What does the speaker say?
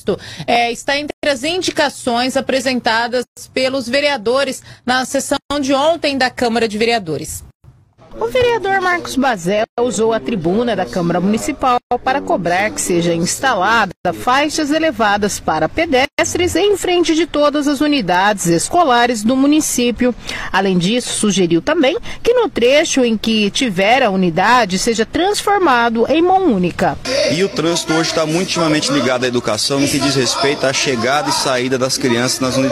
é, está entre as indicações apresentadas pelos vereadores na sessão de ontem da Câmara de Vereadores. O vereador Marcos Bazel usou a tribuna da Câmara Municipal para cobrar que seja instalada faixas elevadas para pedestres em frente de todas as unidades escolares do município. Além disso, sugeriu também que no trecho em que tiver a unidade seja transformado em mão única. E o trânsito hoje está muito intimamente ligado à educação no que diz respeito à chegada e saída das crianças nas